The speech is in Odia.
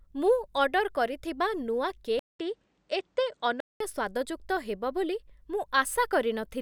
ମୁଁ ଅର୍ଡର୍ କରିଥିବା ନୂଆ କେକ୍‌ଟି ଏତେ ଅନନ୍ୟ ସ୍ୱାଦଯୁକ୍ତ ହେବ ବୋଲି ମୁଁ ଆଶା କରି ନଥିଲି!